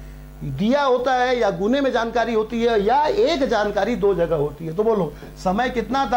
दिया होता है या गुने में जानकारी होती है या एक जानकारी दो जगह होती है तो बोलो समय कितना